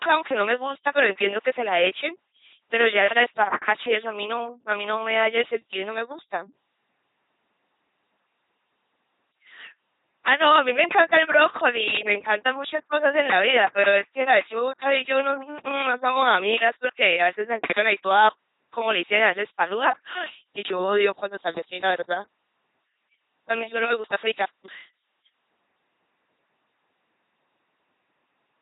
aunque no me gusta, pero entiendo que se la echen, pero ya el resto, arracache y eso a mí no, a mí no me halla el sentido y no me gusta. Ah, no, a mí me encanta el brócoli y me encantan muchas cosas en la vida, pero es que la yuca y yo no, mm, mm, no somos amigas porque a veces la entregan ahí toda, como le dicen, a veces paluda y yo odio cuando sale así, la verdad. A mí solo me gusta frita,